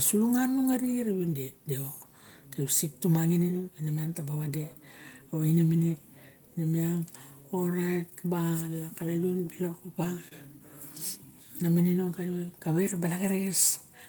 sulunga nung arixe reve den deo. ta visik tumangin inung, ine miang ta ba vade. A vaine mine, ne miang orait ba kalalounin bilok ba na mirinong kanimem. Kava e ra bala gereges,